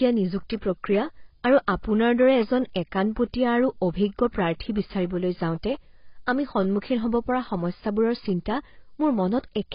নিযুক্তি প্ৰক্ৰিয়া আৰু আপোনাৰ দৰে এজন একাণপতীয়া আৰু অভিজ্ঞ প্ৰাৰ্থী বিচাৰিবলৈ যাওঁতে আমি সন্মুখীন হ'ব পৰা সমস্যাবোৰৰ চিন্তা মোৰ মনত